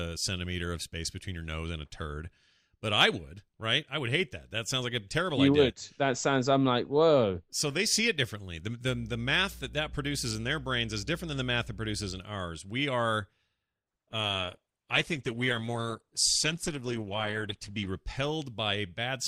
a centimeter of space between your nose and a turd. But I would, right? I would hate that. That sounds like a terrible you idea. Would. That sounds. I'm like, whoa. So they see it differently. The, the the math that that produces in their brains is different than the math it produces in ours. We are, uh, I think that we are more sensitively wired to be repelled by bad